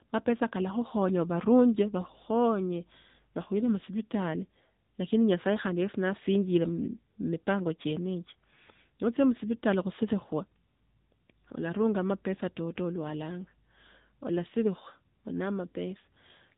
Mapesa kalakhukhonya ovarunje vakhukhonye vakhuire musivitali lakini nyasaye khandi nasinjire mipango chenecho notsia musivitari khusirikhwa. olarunga mapesa toto ulwala. Olasirikhwa na